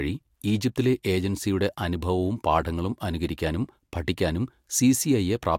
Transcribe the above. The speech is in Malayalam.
വഴി, ഈജിപ്തിലെ ഏജൻസിയുടെ അനുഭവവും പാഠങ്ങളും അനുകരിക്കാനും പഠിക്കാനും സി സി ഐ യെ